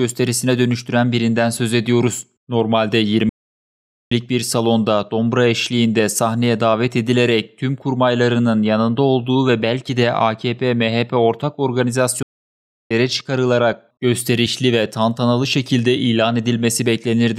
gösterisine dönüştüren birinden söz ediyoruz. Normalde 20-30 kişilik bir salonda Dombra eşliğinde sahneye davet edilerek tüm kurmaylarının yanında olduğu ve belki de AKP-MHP ortak organizasyonuyla göklere çıkarılarak gösterişli ve tantanalı şekilde ilan edilmesi beklenirdi